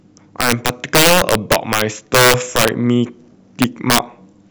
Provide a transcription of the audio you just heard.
I am particular about my Stir Fry mee mak